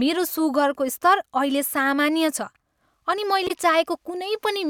मेरो सुगरको स्तर अहिले सामान्य छ अनि मैले चाहेको कुनै पनि